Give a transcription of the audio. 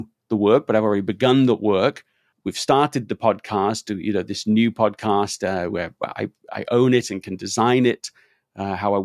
the work but I've already begun the work we've started the podcast, uh, you know, this new podcast uh, where I, I own it and can design it uh, how I